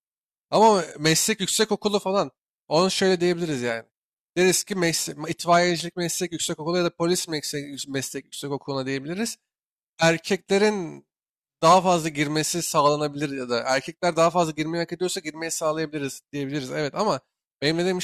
Ama meslek yüksekokulu falan. Onu şöyle diyebiliriz yani. Deriz ki meslek, itfaiyecilik meslek yüksekokulu ya da polis meslek, meslek yüksekokuluna diyebiliriz. Erkeklerin daha fazla girmesi sağlanabilir ya da erkekler daha fazla girmeyi hak ediyorsa girmeyi sağlayabiliriz diyebiliriz. Evet ama benim dediğim